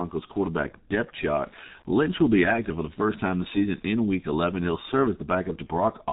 Broncos quarterback depth chart. Lynch will be active for the first time this season in Week 11. He'll serve as the backup to Brock